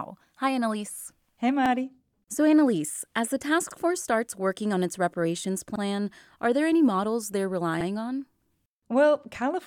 Hi, Annelise. Hey, Madi. So, Annelise, as the task force starts working on its reparations plan, are there any models they're relying on? Well, California